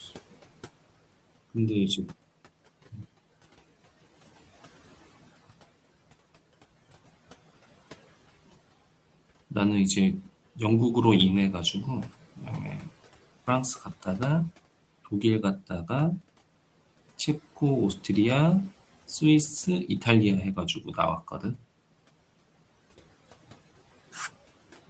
근데 이제 나는 이제 영국으로 인해 가지고 그다음에 프랑스 갔다가 독일 갔다가 체코, 오스트리아, 스위스, 이탈리아 해가지고 나왔거든.